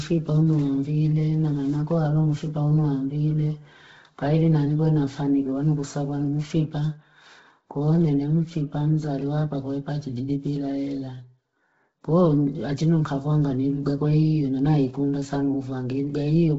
mfipa unu wa mvile, na mama kwenye alu mfipa unu wa mvile. Kairi nani kwenye afani kwenye wangu kusa wangu mfipa. Kuhone nenye mfipa mzali wapa kuhipa chigidi pila ila. Kuhone achino mkavwanga ni iluga kwa hiyo. Nanaikundo sanu ufangi iluga hiyo.